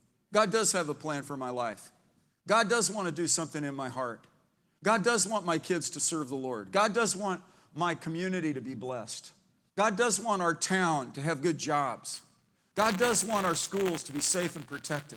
God does have a plan for my life. God does want to do something in my heart. God does want my kids to serve the Lord. God does want my community to be blessed. God does want our town to have good jobs. God does want our schools to be safe and protected.